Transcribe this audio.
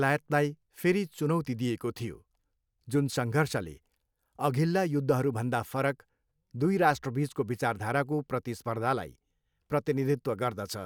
बेलायतलाई फेरि चुनौती दिएको थियो, जुन सङ्घर्षले, अघिल्ला युद्धहरूभन्दा फरक, दुई राष्ट्रबिचको विचारधाराको प्रतिस्पर्धालाई प्रतिनिधित्व गर्दछ।